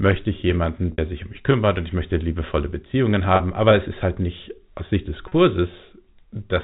möchte ich jemanden, der sich um mich kümmert und ich möchte liebevolle Beziehungen haben, aber es ist halt nicht aus Sicht des Kurses das,